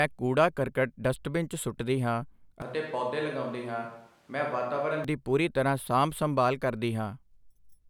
ਕੂੜਾ ਕਰਕਟ ਡਸਟਬਿਨ 'ਚ ਸੁੱਟਦੀ ਹਾਂ ਅਤੇ ਪੌਦੇ ਲਗਾਉਂਦੀ ਹਾਂ ਮੈਂ ਵਾਤਾਵਰਨ ਦੀ ਪੂਰੀ ਤਰ੍ਹਾਂ ਸਾਂਭ ਸੰਭਾਲ ਕਰਦੀ ਹਾਂ